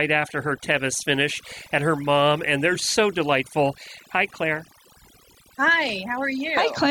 after her Tevis finish and her mom, and they're so delightful. Hi, Claire. Hi, how are you? Hi,